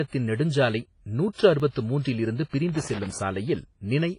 மாநிலத்தின் நெடுஞ்சாலை நூற்று அறுபத்து மூன்றில் இருந்து பிரிந்து செல்லும் சாலையில் நினய்